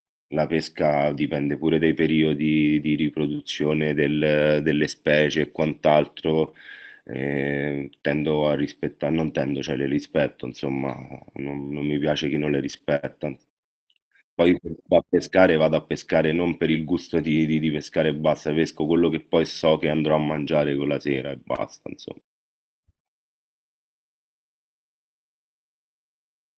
la pesca dipende pure dai periodi di riproduzione del- delle specie e quant'altro. E tendo a rispettare, non tendo, cioè le rispetto, insomma, non, non mi piace chi non le rispetta. Poi vado a pescare, vado a pescare non per il gusto di, di- di pescare e basta, pesco quello che poi so che andrò a mangiare quella sera e basta, insomma.